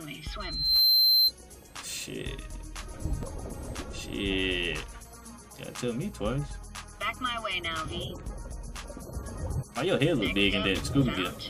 me, swim. Shit. Shit. Gotta tell me twice. Back my way now, V. Why your head look big in that Scooby Doo?